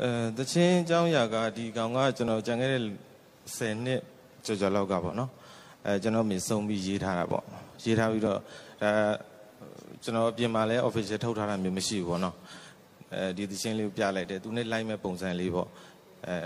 အဲသချင်းအကြောင်းအရာကဒီကောင်ကကျွန်တော်ကြံခဲ့တဲ့10နှစ်ကျော်ကျော်လောက်ကပေါ့နော်အဲကျွန်တော်မြေစုံပြီးရေးထားတာပေါ့ရေးထားပြီးတော့ဒါကျွန်တော်အပြင်မှာလည်း official ထုတ်ထားတာမျိုးမရှိဘူးပေါ့နော်အဲဒီသချင်းလေးကိုပြလိုက်တယ်သူနဲ့ line မဲ့ပုံစံလေးပေါ့အဲ